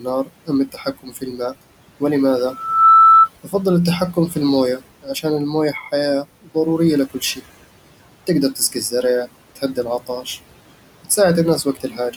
النار أم التحكم في الماء؟ ولماذا؟ بفضّل التحكم في الموية عشان الموية حياة وضرورية لكل شي تقدر تسقي الزرع، تهدي العطش، وتساعد الناس وقت الحاجة